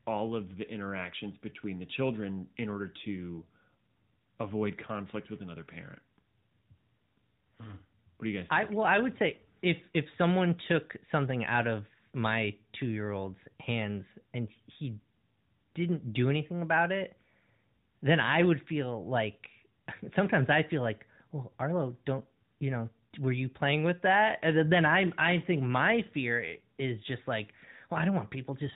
all of the interactions between the children in order to avoid conflict with another parent. What do you guys think? I, well, I would say if if someone took something out of my two year old's hands and he didn't do anything about it, then I would feel like sometimes I feel like, well, Arlo, don't you know? Were you playing with that? And then I'm I think my fear is just like, well, I don't want people just